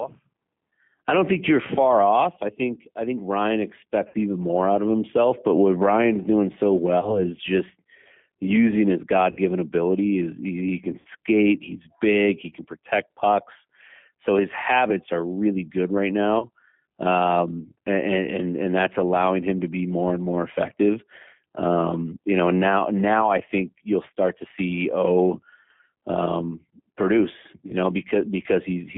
off? I don't think you're far off. I think I think Ryan expects even more out of himself, but what Ryan's doing so well is just using his god-given ability is he, he can skate, he's big, he can protect pucks. So his habits are really good right now um, and, and, and that's allowing him to be more and more effective. Um, you know, now now I think you'll start to see O um, produce. You know, because because he's